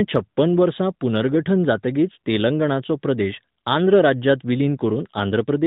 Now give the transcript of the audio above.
छप्पन वर्सा पुनर्गठन जातकीच तेलंगाणाचो प्रदेश, आंध्र राज्यांत विलीन करून आंध्र प्रदेश